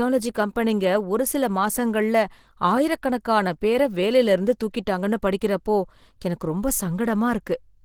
technology கம்பனிங்க ஒருசில மாசங்கள்ல ஆயிரக்கணக்கான பேரை வேலையில இருந்து தூக்கிட்டாங்கன்னு படிக்கிறப்போ எனக்கு ரொம்ப சங்கடமா இருக்கு